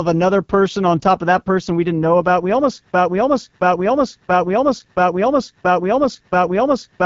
of another person on top of that person we didn't know about we almost